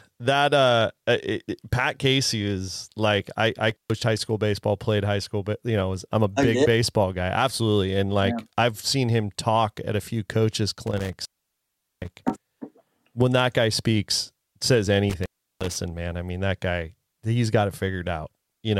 that uh, uh, it, it, Pat Casey is like I I coached high school baseball, played high school, but you know, was, I'm a oh, big baseball guy, absolutely, and like yeah. I've seen him talk at a few coaches when that guy speaks, says anything, listen, man. I mean, that guy, he's got it figured out, you